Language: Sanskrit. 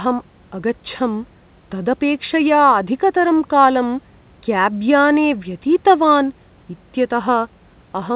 अहम् अगच्छं तदपेक्षया अधिकतरं कालं क्याब्याने व्यतीतवान् इत्यतः अहं